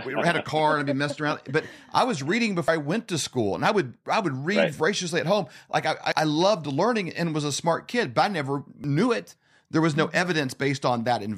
had a car and I'd be messing around. But I was reading before I went to school, and I would I would read right. voraciously at home. Like I, I loved learning and was a smart kid, but I never knew it. There was no mm-hmm. evidence based on that